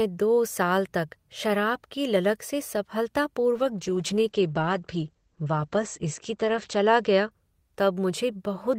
दो साल तक शराब की ललक से सफलतापूर्वक जूझने के बाद भी वापस इसकी तरफ चला गया तब मुझे बहुत